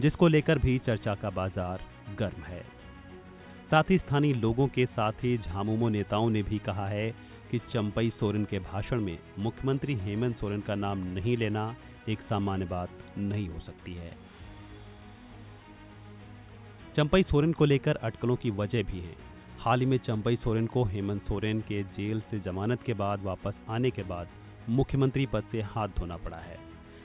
जिसको लेकर भी चर्चा का बाजार गर्म है साथ ही स्थानीय लोगों के साथ ही झामुमो नेताओं ने भी कहा है कि चंपई सोरेन के भाषण में मुख्यमंत्री हेमंत सोरेन का नाम नहीं लेना एक सामान्य बात नहीं हो सकती है चंपई सोरेन को लेकर अटकलों की वजह भी है हाल ही में चंपई सोरेन को हेमंत सोरेन के जेल से जमानत के बाद वापस आने के बाद मुख्यमंत्री पद से हाथ धोना पड़ा है